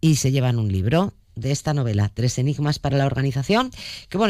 y se llevan un libro de esta novela, Tres Enigmas para la Organización, que bueno,